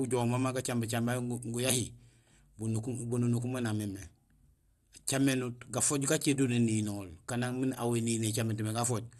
ujoow may ma gacimba cimba guyahi, bununuk may mé nan mémé. Acaménut gafooj gacé do néninol, kanang min aw énini écaménut mé gafooj,